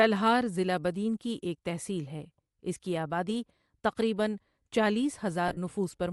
تلہار ضلع بدین کی ایک تحصیل ہے، اس کی آبادی تقریبٱ چالیس ہزار نفوس پر